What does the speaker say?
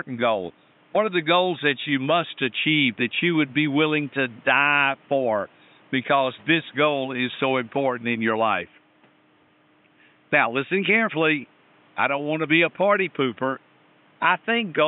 goal? What are the goals that you must achieve that you would be willing to die for because this goal is so important in your life? Now, listen carefully. I don't want to be a party pooper. I think